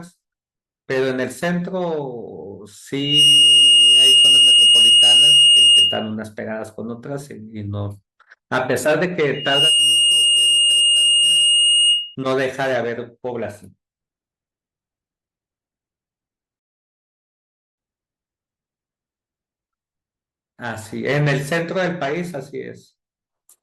Pero en el centro sí hay zonas metropolitanas que, que están unas pegadas con otras y, y no. A pesar de que tardas mucho o que es mucha distancia, no deja de haber población. Así, en el centro del país, así es.